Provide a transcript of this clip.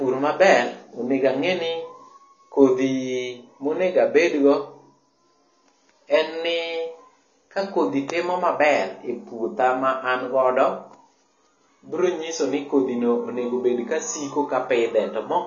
maber, onego ang'eni kodhi monego abedgo en ni ka kodhi timo maber e puotha ma an godo, bro nyiso ni kodhi no onego obed kasiko kapidhe, to